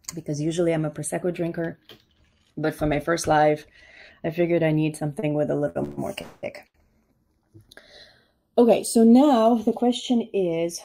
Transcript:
because usually I'm a Prosecco drinker, but for my first live, I figured I need something with a little more kick. Okay, so now the question is